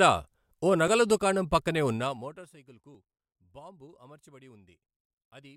ఓ నగల దుకాణం పక్కనే ఉన్న మోటార్సైకిల్కు బాంబు అమర్చిబడి ఉంది, అది